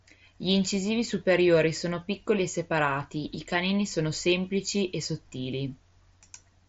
Gli incisivi superiori sono piccoli e separati, i canini sono semplici e sottili.